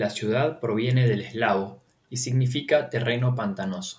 la ciudad proviene del eslavo y significa ""Terreno pantanoso".